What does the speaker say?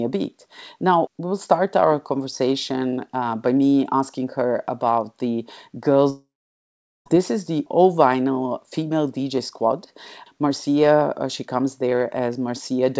a Beat. Now, we'll start our conversation uh, by me asking her about the Girls This is the all vinyl female DJ squad. Marcia, uh, she comes there as Marcia